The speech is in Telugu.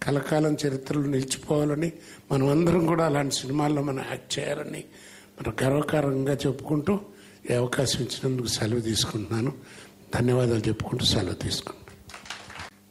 కలకాలం చరిత్రలో నిలిచిపోవాలని మనం అందరం కూడా అలాంటి సినిమాల్లో మనం యాక్ట్ చేయాలని మరి గర్వకారంగా చెప్పుకుంటూ ఈ అవకాశం ఇచ్చినందుకు సెలవు తీసుకుంటున్నాను ధన్యవాదాలు చెప్పుకుంటూ సెలవు తీసుకుంటున్నాను